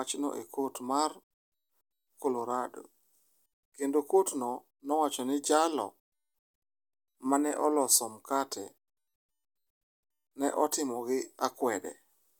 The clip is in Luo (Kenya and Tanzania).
wachno e kot mar Colorado kendo kotno nowacho ni jalo ma ne oloso mkate ne otimogi akwede.